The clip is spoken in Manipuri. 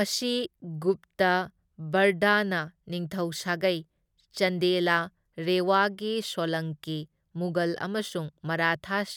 ꯃꯁꯤ ꯒꯨꯞꯇꯥ, ꯕꯔꯙꯅ ꯅꯤꯡꯊꯧ ꯁꯥꯒꯩ, ꯆꯟꯗꯦꯂꯥ, ꯔꯦꯋꯥꯒꯤ ꯁꯣꯂꯪꯀꯤ, ꯃꯨꯒꯜ ꯑꯃꯁꯨꯡ ꯃꯔꯥꯊꯥꯁꯤꯡ